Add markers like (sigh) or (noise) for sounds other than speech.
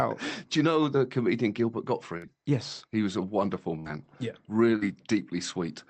out. (laughs) Do you know the comedian Gilbert Gottfried? Yes. He was a wonderful man. Yeah. Really deeply sweet.